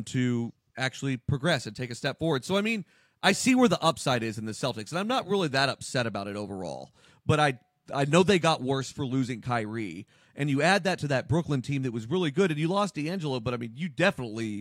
to actually progress and take a step forward. So I mean, I see where the upside is in the Celtics, and I'm not really that upset about it overall. But I I know they got worse for losing Kyrie, and you add that to that Brooklyn team that was really good, and you lost D'Angelo, but I mean, you definitely